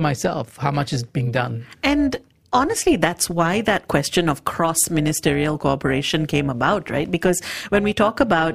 myself how much is being done. And honestly, that's why that question of cross ministerial cooperation came about, right? Because when we talk about